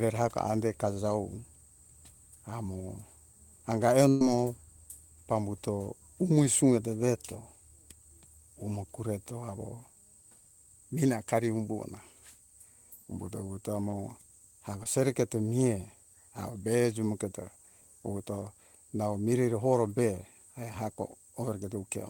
andoai kajau amo agaeonamo pambuto umoi suieto veto umo kureto awo mine akari humbuona, humbuto vuvuto amo sereketo mihene awo be jimoketo wuto nau miheri horope ai overeketo ukeona.